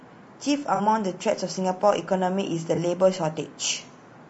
chief among the threats to Singapore's economy is the labour shortage